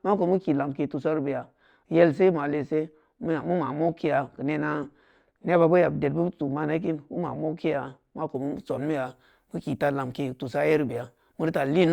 ma kou meu ki ta lamke keu tusa yeru beya meu teu ta lin